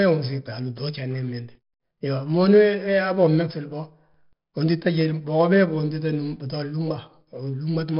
wi nsiigte alúŧi wo jandi inbinte; Iyoo mooni we, we habo wi mesil bo, untita jédi bogo bee bi, untita núm bitoo lunɓa, ulunɓat mo